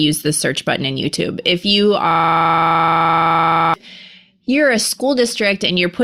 use the search button in YouTube. If you are, you're a school district and you're